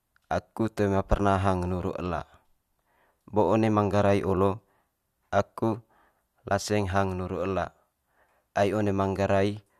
aku toe ma perna hang nuru ela, bo one manggarai olo aku laseng hang nuru ela ai one manggarai